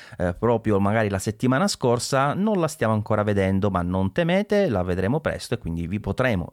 eh, proprio magari la settimana scorsa, non la stiamo ancora vedendo, ma non temete, la vedremo presto e quindi vi potremo